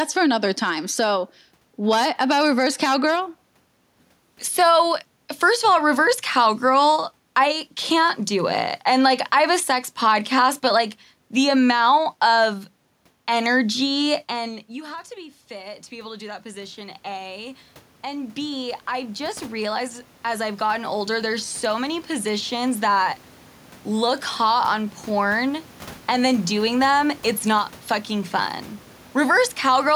that's for another time. So, what about reverse cowgirl? So, first of all, reverse cowgirl, I can't do it. And like, I have a sex podcast, but like, the amount of energy and you have to be fit to be able to do that position A. And B, just realized as I've gotten older, there's so many positions that look hot on porn and then doing them, it's not fucking fun. Reverse cowgirl